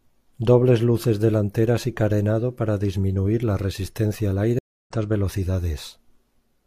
Dobles luces delanteras y carenado para disminuir la resistencia al aire altas velocidades.